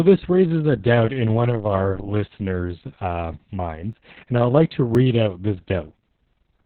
this raises a doubt in one of our listeners' uh, minds, and I would like to read out this doubt.